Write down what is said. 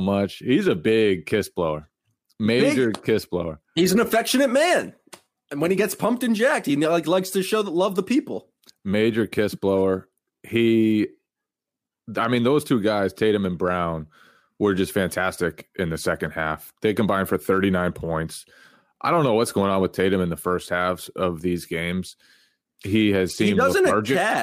much. He's a big kiss blower, major big. kiss blower. He's an affectionate man and when he gets pumped and jacked, he like likes to show that love the people. Major kiss blower. He, I mean, those two guys, Tatum and Brown, were just fantastic in the second half. They combined for 39 points. I don't know what's going on with Tatum in the first halves of these games. He has seemed he doesn't lethargic. attack.